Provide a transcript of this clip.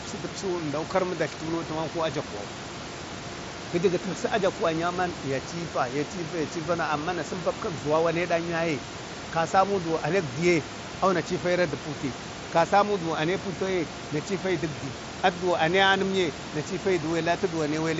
tusu tusu karmu dstlati mako ajakuwa, giju ga tupsu ajakuwan yau man ya civa ya civa na amman ya suffatak zuwawudan ya ye kasamu za anak di ye awuna cifara du putai kasanu za anai putai ye ya cifayi dukdi a duye ane anumye ya cifayi du wela du walaye